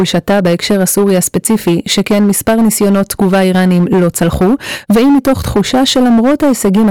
בחולשתה בהקשר הסורי הספציפי, שכן מספר ניסיונות תגובה איראנים לא צלחו, ואם מתוך תחושה שלמרות ההישגים